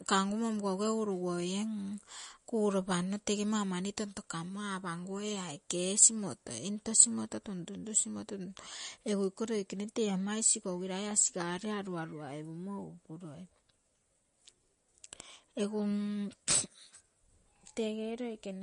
kangu momu gouge uruguoie kuropanno tege mau mani tontokammo aapanguo ee aike ee simoto, into simoto tuntuntu, simoto egu iko loikene tee ama isigou girai asigare aru-aru aipumo. Egu tege loikene,